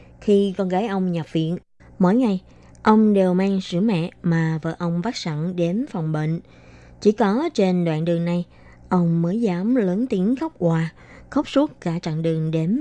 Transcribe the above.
khi con gái ông nhập viện, mỗi ngày ông đều mang sữa mẹ mà vợ ông vắt sẵn đến phòng bệnh. Chỉ có trên đoạn đường này, ông mới dám lớn tiếng khóc hòa, khóc suốt cả chặng đường đến